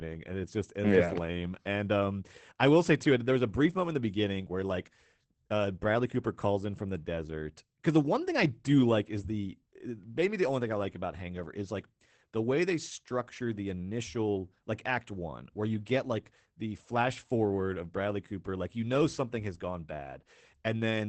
and it's just it's yeah. just lame. And um, I will say too, there was a brief moment in the beginning where like uh, Bradley Cooper calls in from the desert. Because the one thing I do like is the maybe the only thing I like about Hangover is like the way they structure the initial like Act One, where you get like the flash forward of Bradley Cooper, like you know something has gone bad, and then